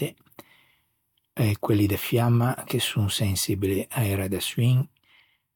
quelli de fiamma che son sensibili a-e radiaçioin